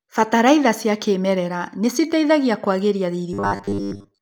Bataraitha cia kĩmerera nĩciteithagia kwagĩria riri wa tĩri.